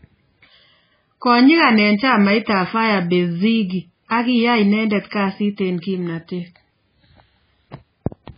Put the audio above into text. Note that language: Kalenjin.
Ko nyigan eng chamait ap Firebase ziggy ak kiyai inendet kasiit eng kimnateet